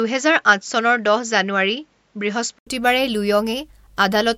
দুহেজাৰ আঠ চনৰ দহ জানুৱাৰী বৃহস্পতিবাৰে লুয়ঙে আদালতত